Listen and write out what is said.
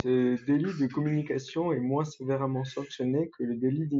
Ce délit de communication est moins sévèrement sanctionné que le délit